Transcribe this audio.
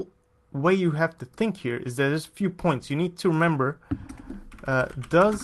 way you have to think here is that there's a few points. You need to remember, uh, does